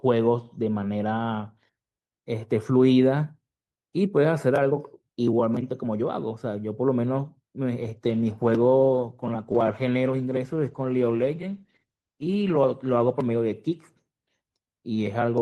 juegos de manera este, fluida y puedes hacer algo igualmente como yo hago. O sea, yo por lo menos me- este, mi juego con la cual genero ingresos es con League of Legends y lo, lo hago por medio de Kicks y es algo